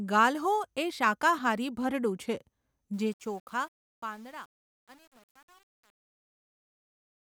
ગાલ્હો એ શાકાહારી ભરડું છે જે ચોખા, પાંદડા અને મસાલાઓ સાથે રાંધવામાં આવે